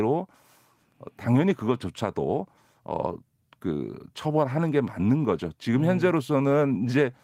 어, 당연히 그것조차도 어그 처벌하는 게 맞는 거죠. 지금 음. 현재로서는 이제